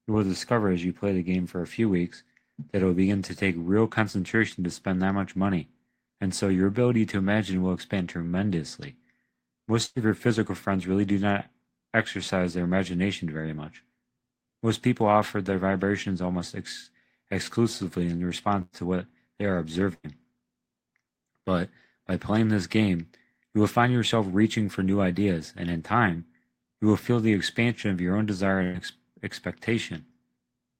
you will discover as you play the game for a few weeks that it will begin to take real concentration to spend that much money, and so your ability to imagine will expand tremendously. Most of your physical friends really do not exercise their imagination very much. Most people offer their vibrations almost ex- exclusively in response to what they are observing but by playing this game, you will find yourself reaching for new ideas, and in time, you will feel the expansion of your own desire and ex- expectation.